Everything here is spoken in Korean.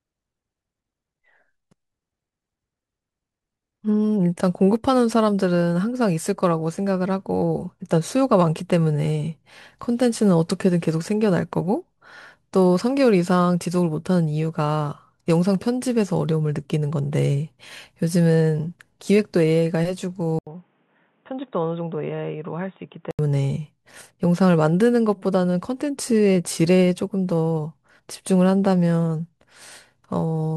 음, 일단 공급하는 사람들은 항상 있을 거라고 생각을 하고, 일단 수요가 많기 때문에 컨텐츠는 어떻게든 계속 생겨날 거고, 또 3개월 이상 지속을 못하는 이유가 영상 편집에서 어려움을 느끼는 건데, 요즘은 기획도 AI가 해주고, 편집도 어느 정도 AI로 할 수 있기 때문에 영상을 만드는 것보다는 컨텐츠의 질에 조금 더 집중을 한다면, 어,